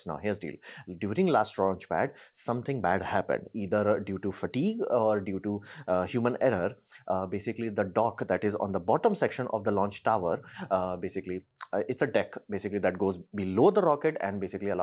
Now here's deal. During last launchpad, something bad happened, either due to fatigue or due to uh, human error. Uh, basically, the dock that is on the bottom section of the launch tower, uh, basically, uh, it's a deck basically that goes below the rocket and basically